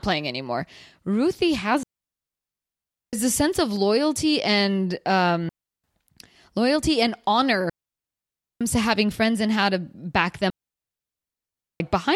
playing anymore. Ruthie has there's a sense of loyalty and um, loyalty and honor comes to having friends and how to back them like behind